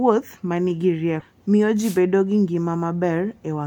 wuoth ma nigi rieko, miyo ji bedo gi ngima maber e wang'